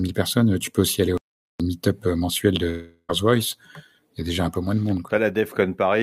5000 personnes, tu peux aussi aller au meet-up euh, mensuel de, Hackers Voice. Il y a déjà un peu moins de monde. Tu as la DevCon Paris,